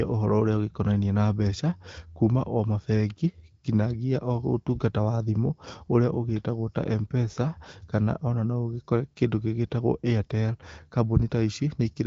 ũhoro ũrĩa ũgĩkonainie na mbeca, kuuma o mabengi nginagia o ũtungata wa thimo ũrĩa ũgitagwo ta Mpesa kana ona no ũgikore kindũ gĩ gĩtagwo Airtel. Kambuni ta ici, nĩ